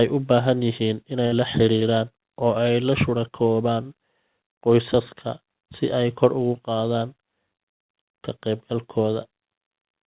u baahan yihiin inay la xiriiraan oo ay la shuraakoobaan qoysaska si ay kor ugu qaadaan ka-qaybgalkooda.